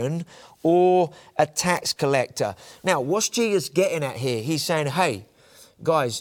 or a tax collector. Now, what's Jesus getting at here? He's saying, hey, guys,